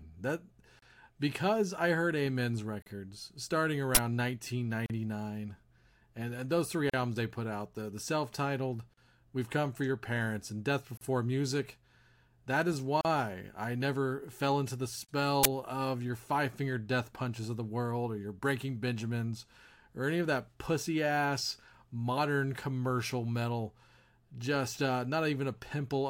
That because I heard Amen's records starting around 1999, and, and those three albums they put out the the self titled, We've Come for Your Parents, and Death Before Music. That is why I never fell into the spell of your five finger death punches of the world or your breaking Benjamins or any of that pussy ass modern commercial metal just uh, not even a pimple